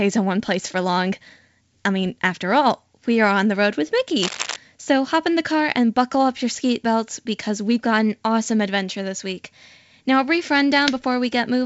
in one place for long. I mean, after all, we are on the road with Mickey. So hop in the car and buckle up your skate belts because we've got an awesome adventure this week. Now, a brief rundown before we get